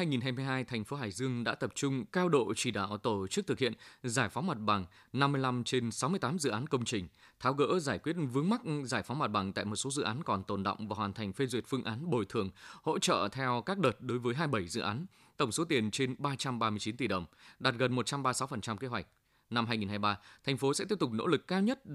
2022, thành phố Hải Dương đã tập trung cao độ chỉ đạo tổ chức thực hiện giải phóng mặt bằng 55 trên 68 dự án công trình, tháo gỡ giải quyết vướng mắc giải phóng mặt bằng tại một số dự án còn tồn động và hoàn thành phê duyệt phương án bồi thường, hỗ trợ theo các đợt đối với 27 dự án, tổng số tiền trên 339 tỷ đồng, đạt gần 136% kế hoạch năm 2023, thành phố sẽ tiếp tục nỗ lực cao nhất